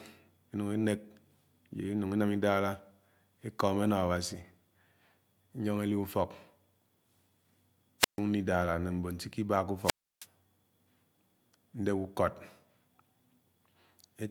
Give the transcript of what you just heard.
núng nnék ajid inúng inam idálá ekóm enó Awásí ènyọñọ, eli ùfọk núng ñlidálá, né mbọn sikibá kú-ùfọk ndep ùkoõd